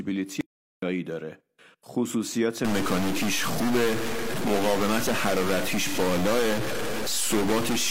بالایی داره. خصوصیات مکانیکیش خوبه، مقاومت حرارتیش بالاه، ثبات